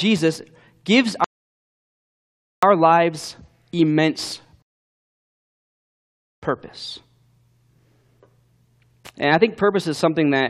Jesus, gives our lives immense purpose. And I think purpose is something that